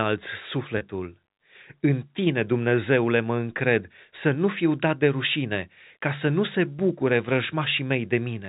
înalț sufletul. În tine, Dumnezeule, mă încred, să nu fiu dat de rușine, ca să nu se bucure vrăjmașii mei de mine.